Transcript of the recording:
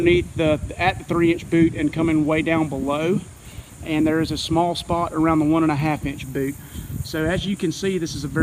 underneath the, at the three inch boot and coming way down below and there is a small spot around the one and a half inch boot. So as you can see, this is a very